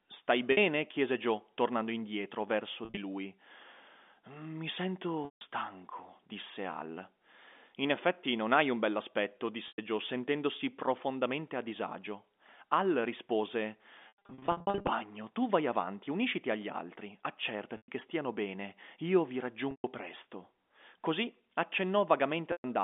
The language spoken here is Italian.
Stai bene? chiese Joe, tornando indietro verso di lui. Mi sento stanco, disse Al. In effetti non hai un bell'aspetto, disse Joe, sentendosi profondamente a disagio. Al rispose Vado al bagno, tu vai avanti, unisciti agli altri, accertati che stiano bene, io vi raggiungo presto. Così accennò vagamente